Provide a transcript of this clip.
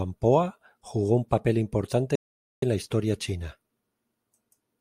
Whampoa jugó un papel importante en la Historia china.